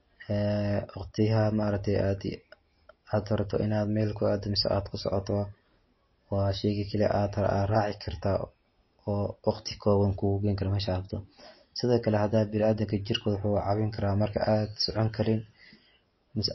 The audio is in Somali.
ee hadii ma aragte aad rabto ina mel ku aada mise aad kusocota waa shayga kali aad raci karto oo waqti kooban kugu gayn karo meshad rabto. Sidokale hada binaadanka jirka waxuu cawin kara marka aad socon karin mise